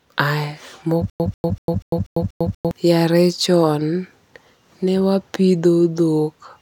yare chon ne wapidho dhok